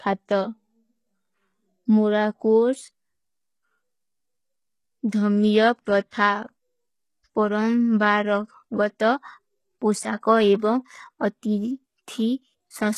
ଖାତଃ। ମୁରାକୂର୍ଷ ଧମିଯା ପ୍ରଥାଃ ପରଂବାରଗଵତ ପୁଶାକ ଏଵଂ ଅତିଧୀ